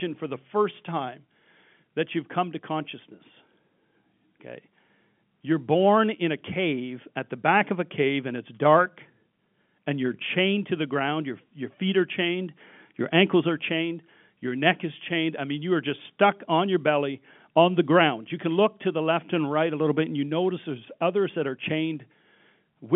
for the first time that you've come to consciousness, okay? You're born in a cave, at the back of a cave, and it's dark, and you're chained to the ground. Your, your feet are chained, your ankles are chained, your neck is chained. I mean, you are just stuck on your belly on the ground. You can look to the left and right a little bit, and you notice there's others that are chained